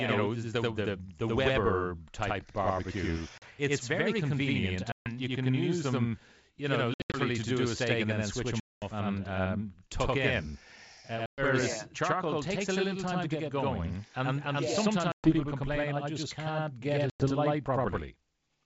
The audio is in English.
You know the the the Weber type barbecue. It's very convenient, and you can use them. You know, literally to do a steak and then switch them and um, tuck in. Uh, whereas yeah. charcoal takes a little time to get going, and and yeah. sometimes people complain I just can't get it light properly.